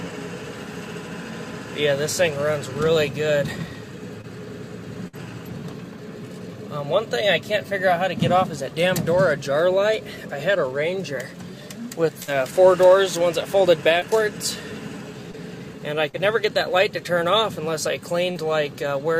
yeah, this thing runs really good. Um, one thing I can't figure out how to get off is that damn door ajar light. I had a Ranger with uh, four doors, the ones that folded backwards. And I could never get that light to turn off unless I cleaned like uh, where